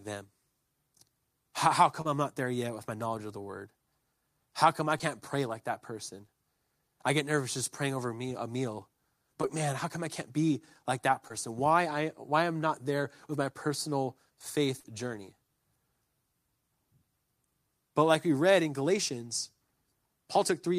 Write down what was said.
them. How, how come I'm not there yet with my knowledge of the word? How come I can't pray like that person? I get nervous just praying over me, a meal. But man, how come I can't be like that person? Why I why I'm not there with my personal faith journey? But like we read in Galatians, Paul took three